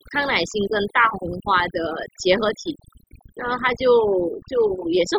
康乃馨跟大红花的结合体，那它就就也是